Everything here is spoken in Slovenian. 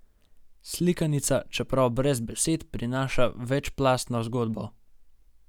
Slikanica, čeprav brez besed, prinaša večplastno zgodbo.